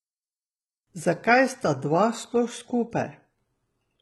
Zakaj sta dva sploh skupaj?